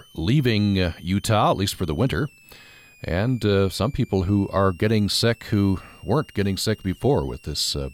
leaving uh, Utah, at least for the winter, and uh, some people who are getting sick who weren't getting sick before with this uh,